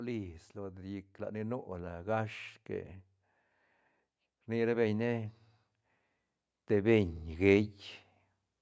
lisla o llic lat ni nula gash que rni ra beñ ne te beñ geitk